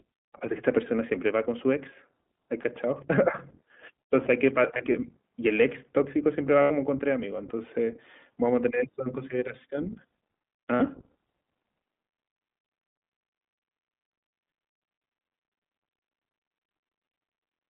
aparte que esta persona siempre va con su ex, ¿hay cachado? Entonces hay que, pa- hay que... Y el ex tóxico siempre va como con tres amigos, entonces vamos a tener eso en consideración. ¿Ah?